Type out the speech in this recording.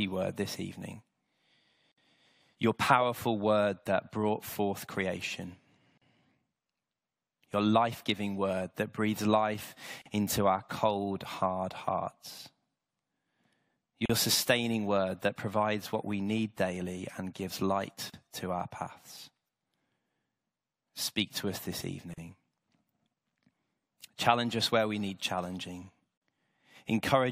word this evening, your powerful word that brought forth creation, your life giving word that breathes life into our cold, hard hearts, your sustaining word that provides what we need daily and gives light to our paths speak to us this evening. Challenge us where we need challenging. Encourage